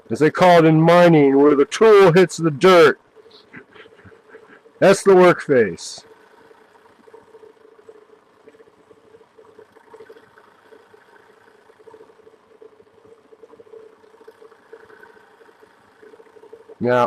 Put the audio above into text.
As they call it in mining, where the tool hits the dirt. That's the work face. Now,